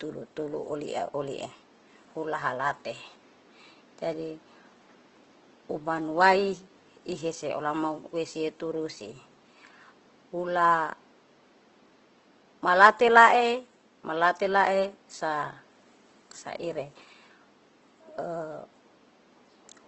eturu tulu olia olie hula halate. Jaji ubanuwai ihise ulamo mau wesie turusi ula malate lae, malate lae saeire